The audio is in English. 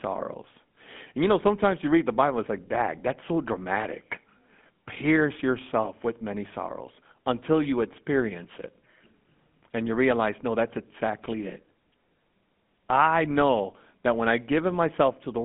sorrows. And you know, sometimes you read the Bible, it's like, dag, that's so dramatic pierce yourself with many sorrows until you experience it and you realize, no, that's exactly it. I know that when I give myself to the